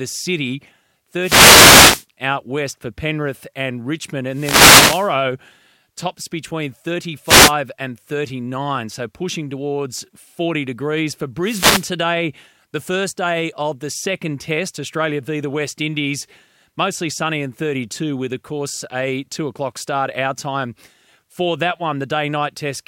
the city, 37 out west for Penrith and Richmond. And then tomorrow, tops between 35 and 39, so pushing towards 40 degrees. For Brisbane today, the first day of the second test, Australia v the West Indies. Mostly sunny and 32, with, of course, a two o'clock start our time for that one. The day night test